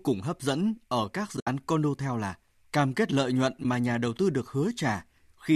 cùng hấp dẫn ở các dự án Condotel là cam kết lợi nhuận mà nhà đầu tư được hứa trả khi